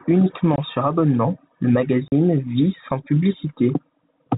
uniquement sur abonnement, le magazine vit sans publicité.